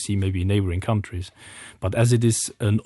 see maybe in neighboring countries. But as it is an